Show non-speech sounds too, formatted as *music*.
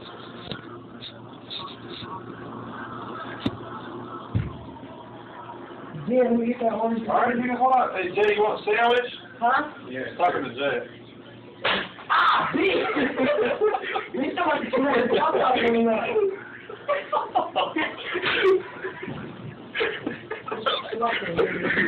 Yeah, let me get that one. Alright, nigga, hold up. Hey, Jay, you want a sandwich? Huh? Yeah, talking to Jay. Ah, bitch! *laughs* *laughs* you so much to talk about anymore.